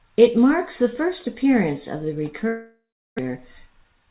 It marks the first appearance of the recurring character